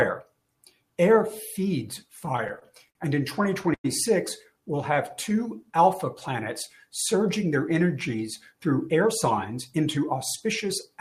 Air feeds fire, and in 2026, we'll have two alpha planets surging their energies through air signs into auspicious